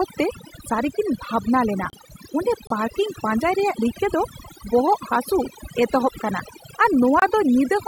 ᱵᱟᱵᱚᱫᱛᱮ ᱥᱟᱹᱨᱤᱜᱮᱧ ᱵᱷᱟᱵᱽᱱᱟ ᱞᱮᱱᱟ ᱾ ᱚᱸᱰᱮ ᱯᱟᱨᱠᱤᱝ ᱯᱟᱧᱡᱟᱭ ᱨᱮᱭᱟᱜ ᱨᱤᱠᱟᱹ ᱫᱚᱵᱚᱦᱚᱜ ᱦᱟᱹᱥᱩ ᱮᱛᱚᱦᱚᱵ ᱠᱟᱱᱟ, ᱟᱨ ᱱᱚᱶᱟᱫᱚ ᱧᱤᱫᱟᱹᱦᱚᱸ